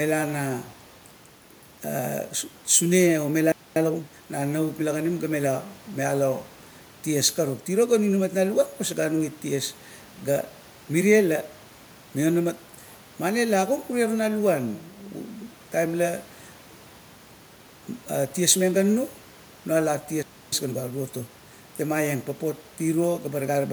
mila na sune o mila lagum na navup mila ganim ga mela mialo ties tiro karuk. Tiro la nunamat na luvan ga osaganung ties. Ga mire la maionamat, mani la agat la nunamat na luvan, taim la ties meng ga nuno, nala ties ga na ga turot to, temaieng. Sapos turuo ebar talagar,